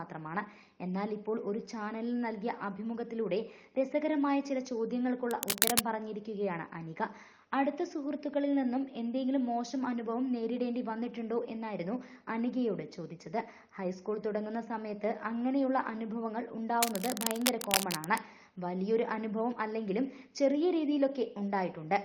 കഥാപാത്രമാണ് എന്നാൽ ഇപ്പോൾ ഒരു ചാനലിൽ നൽകിയ അഭിമുഖത്തിലൂടെ രസകരമായ ചില ചോദ്യങ്ങൾക്കുള്ള ഉത്തരം പറഞ്ഞിരിക്കുകയാണ് അനിക അടുത്ത സുഹൃത്തുക്കളിൽ നിന്നും എന്തെങ്കിലും മോശം അനുഭവം നേരിടേണ്ടി വന്നിട്ടുണ്ടോ എന്നായിരുന്നു അനികയോട് ചോദിച്ചത് ഹൈസ്കൂൾ തുടങ്ങുന്ന സമയത്ത് അങ്ങനെയുള്ള അനുഭവങ്ങൾ ഉണ്ടാവുന്നത് ഭയങ്കര കോമൺ ആണ് വലിയൊരു അനുഭവം അല്ലെങ്കിലും ചെറിയ രീതിയിലൊക്കെ ഉണ്ടായിട്ടുണ്ട്